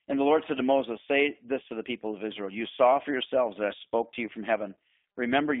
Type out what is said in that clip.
And the Lord said to Moses, Say this to the people of Israel You saw for yourselves that I spoke to you from heaven. Remember, you